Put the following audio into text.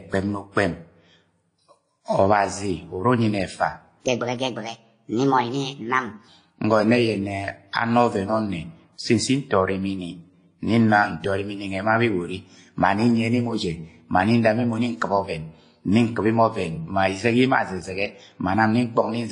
ẹkpẹm ni ukpẹm, Ọbazi uru unyi ete ga ẹgbẹghẹ gs ẹgbẹghe nni nbọni nni nna mo. Ngono ni nnẹ yẹnẹ ana ọvẹn ọnne since yẹ eto ọrimini, nẹ nna nto ọrimini ma bẹbori ma nẹ nyẹne emo, ma nẹ nda ma emo nni nkɨp ọvẹn, nni nkɨp emo ọvẹn ma izek yẹ omo azẹzegẹ ma nam nni nkpọng nni